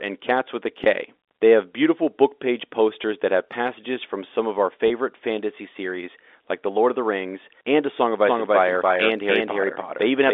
and cats with a K. They have beautiful book page posters that have passages from some of our favorite fantasy series, like The Lord of the Rings, and A Song of Ice and Fire, and Harry Potter. They even have